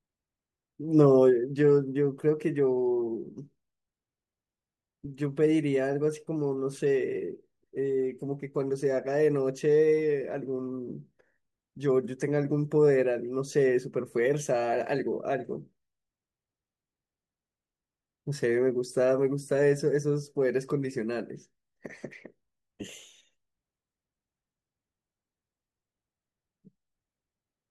No, yo, yo creo que yo Yo pediría algo así como, no sé, eh, como que cuando se haga de noche, algún, yo, yo tenga algún poder, al- no sé, super fuerza, algo, algo. No sé, me gusta, me gusta eso, esos poderes condicionales.